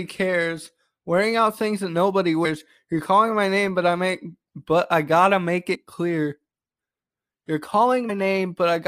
cares, wearing out things that nobody wears. You're calling my name, but I make but I gotta make it clear. You're calling my name, but I